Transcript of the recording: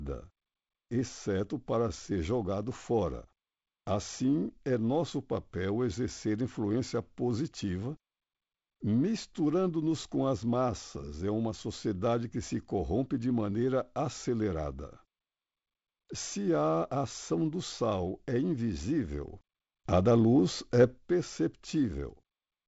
exceto para ser jogado fora. Assim, é nosso papel exercer influência positiva, misturando-nos com as massas é uma sociedade que se corrompe de maneira acelerada. Se a ação do sal é invisível, a da luz é perceptível.